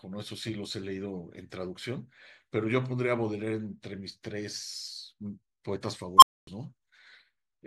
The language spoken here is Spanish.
¿no? Eso sí, los he leído en traducción, pero yo pondría a Baudelaire entre mis tres mm, poetas favoritos, ¿no?